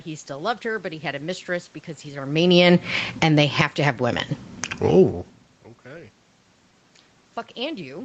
he still loved her, but he had a mistress because he's Armenian and they have to have women. Oh, okay. Fuck and you.